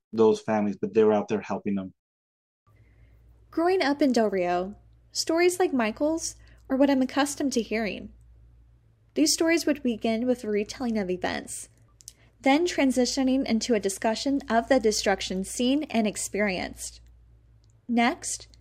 those families, but they were out there helping them. Growing up in Del Rio, stories like Michael's are what I'm accustomed to hearing. These stories would begin with a retelling of events, then transitioning into a discussion of the destruction seen and experienced. Next,